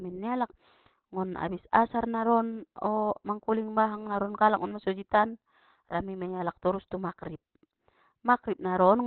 ni alak ngon abis ashar naron o mangkuling bahang naron kalak ngon masojidtan rami mei alak torus tu maghrib, maghrib naron